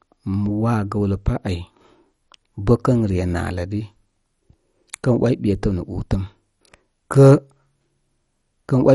mo waa gəwlə pa ay bə kən re nalə di. Kən ‘way ɓetəm nə utəm kə kən, ‘way